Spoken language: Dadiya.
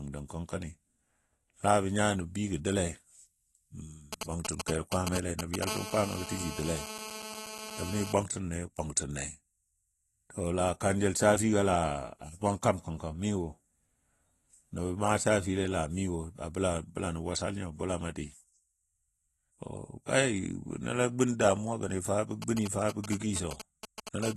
dəng kənkɔni labɔ nya nəb bigɔ doule bwangtən kel kwaamagole, nəb yaltəm kwaamago təji doule, nəb ni bwangtinle bwangtənle to laa kanjəl safingo laa a bwangkam kənkɔ miyo nəbɔ maa safile laa miwo a bəla nən wasan nyo bulam a dɨɨ. To nəlla gun damuwa gəni fa bə guni fa bə gəgəi sɔ, nəlla